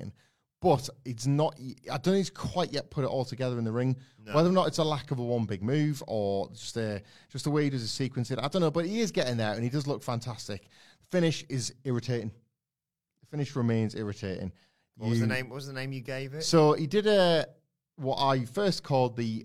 But it's not. I don't think he's quite yet put it all together in the ring. No. Whether or not it's a lack of a one big move or just a just the way he does his sequencing, I don't know. But he is getting there, and he does look fantastic. The finish is irritating. The finish remains irritating. What you, was the name? What was the name you gave it? So he did a what I first called the